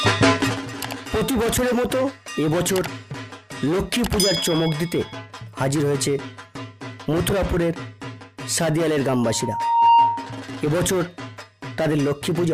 প্রতি বছরের মতো এবছর লক্ষ্মী পূজার চমক দিতে হাজির হয়েছে মথুরাপুরের সাদিয়ালের গ্রামবাসীরা এবছর তাদের লক্ষ্মী পূজা